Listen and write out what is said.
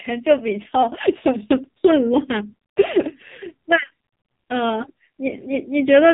人就比较 混乱，嗯，你你你觉得